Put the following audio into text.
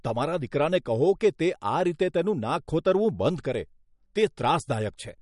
તમારા દીકરાને કહો કે તે આ રીતે તેનું નાક ખોતરવું બંધ કરે. તે ત્રાસદાયક છે.